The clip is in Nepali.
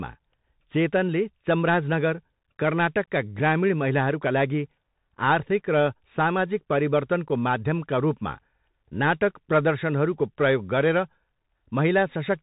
चेतनले चम्राजनगर, कर्नाटकका ग्रामीण महिलाहरूका लागि आर्थिक र सामाजिक परिवर्तनको माध्यमका रूपमा नाटक प्रदर्शनहरूको प्रयोग गरेर महिला